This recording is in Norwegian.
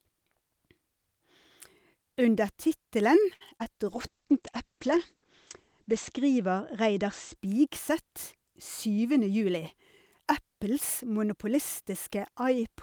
Under tittelen "Et råttent eple" beskriver Reidar Spigseth 7. juli Apples monopolistiske iPod-